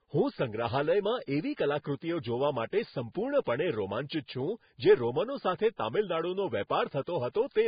હું સંગ્રહાલયમાં એવી કલાકૃતિઓ જોવા માટે સંપૂર્ણપણે રોમાંચિત છું, જે રોમનો સાથે તમિલનાડુનો વેપાર થતો હતો તે